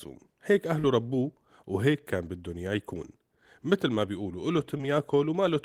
هيك أهله ربوه وهيك كان بالدنيا يكون مثل ما بيقولوا له تم ياكل وما له